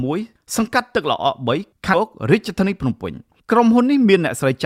11សង្កាត់ទឹកល្អ3ខោករាជធានីភ្នំពេញ។ក្រុមហ៊ុននេះមានអ្នកស្រីច